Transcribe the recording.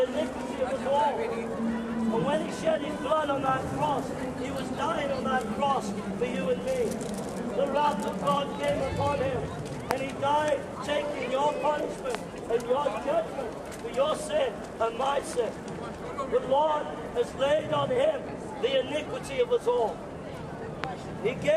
iniquity of us all. And when he shed his blood on that cross, he was dying on that cross for you and me. The wrath of God came upon him and he died taking your punishment and your judgment for your sin and my sin. The Lord has laid on him the iniquity of us all. He